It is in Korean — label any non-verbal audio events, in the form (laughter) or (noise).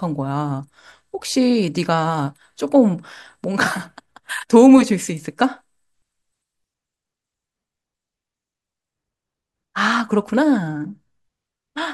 거야. 혹시 네가 조금 뭔가 (laughs) 도움을 줄 수 있을까? 아, 그렇구나.